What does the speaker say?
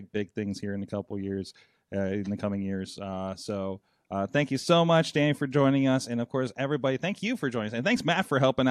big things here in a couple years, uh, in the coming years. Uh, so. Uh, thank you so much, Danny, for joining us, and of course, everybody. Thank you for joining us, and thanks, Matt, for helping